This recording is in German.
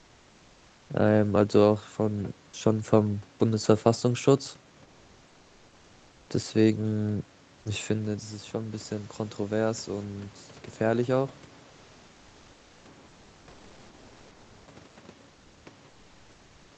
Ähm, also auch von, schon vom Bundesverfassungsschutz. Deswegen, ich finde, das ist schon ein bisschen kontrovers und gefährlich auch.